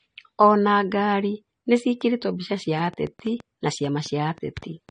Ona ngari nĩcĩĩkĩrĩtwo mbica cia ateti na ciama cia ũteti